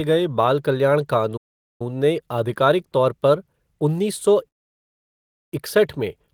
गए बाल कल्याण कानून ने आधिकारिक तौर पर उन्नीस सौ इकसठ में